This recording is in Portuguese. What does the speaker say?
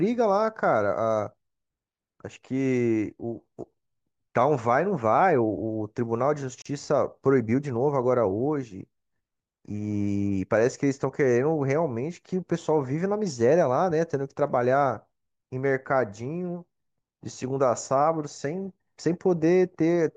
briga lá, cara. A- acho que o, o- tá um vai, não vai. O, o Tribunal de Justiça proibiu de novo agora hoje. E parece que eles estão querendo realmente que o pessoal vive na miséria lá, né? Tendo que trabalhar em mercadinho. de segunda a sábado, sem, sem poder ter,